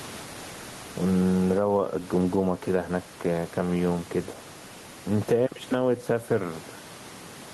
ونروق الجمجمة كده هناك كام يوم كده انت ايه مش ناوي تسافر